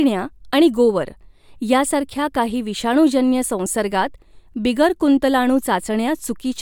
आणि गोवर यासारख्या काही विषाणूजन्य संसर्गांत बिगरकुंतलाणु चाचण्या चुकीच्या